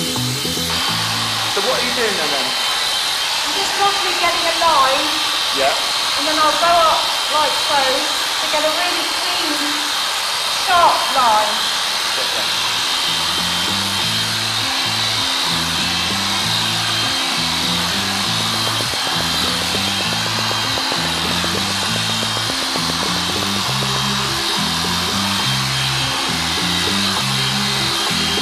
Yeah. And then I'll go up like so to get a really clean, sharp line.